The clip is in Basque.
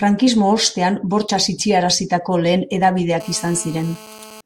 Frankismo ostean bortxaz itxiarazitako lehen hedabideak izan ziren.